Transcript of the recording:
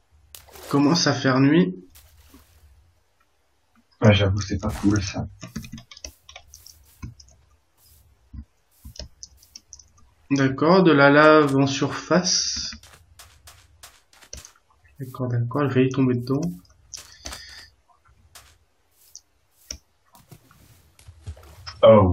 Commence à faire nuit. Ah, j'avoue, c'est pas cool ça. D'accord, de la lave en surface. D'accord, d'accord, je vais y tomber dedans. Oh.